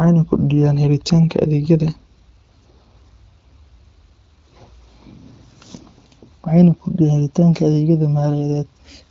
waxayna kordhiyaan helitaanka adeegyada maaliyadeed